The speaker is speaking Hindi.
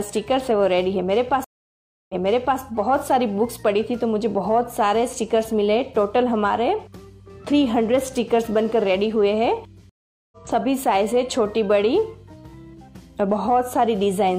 स्टिकर्स है वो रेडी है मेरे पास बहुत सारी बुक्स पड़ी थी तो मुझे बहुत सारे स्टिकर्स मिले टोटल हमारे 300 स्टिकर्स बनकर रेडी हुए हैं सभी साइज़ है छोटी बड़ी और बहुत सारी डिज़ाइन